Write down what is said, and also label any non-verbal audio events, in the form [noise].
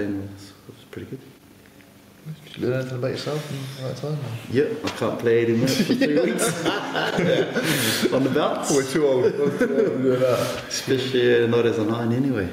was, was pretty good. Did you learn anything about yourself in that time? Yep, I can't play any minutes for three [laughs] weeks. [laughs] On the bounce. We're too old. Especially uh, not as a nine anyway.